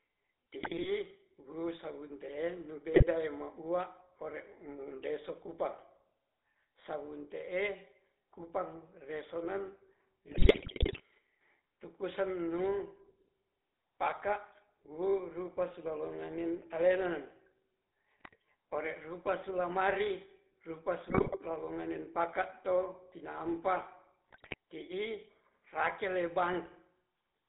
Ti'i busabun te'en nubeda maua ore mendeso kupa sabun te'e kupang resenan wi tu kesen nuu paka wu rupa so sulolongan alenan ore rupa su lamari rupa sululolongan paka to pina ampa ti'i rakel leba